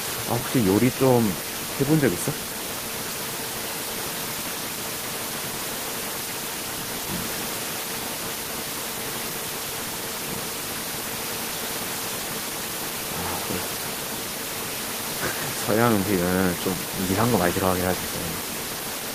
아 혹시 요리 좀 해본 적 있어? 음 없어. 아 그래 서양 음식은 좀 이상한 거 많이 들어가긴 하지 서양 음식.